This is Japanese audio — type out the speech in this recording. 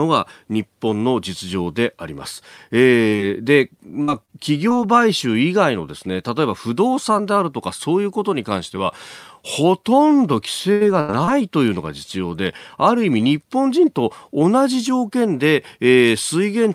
のが日本の実情であります。えー、で、まあ、企業買収以外のですね、例えば不動産であるとかそういうことに関しては、ほとんど規制がないというのが実用で、ある意味日本人と同じ条件で、えー、水源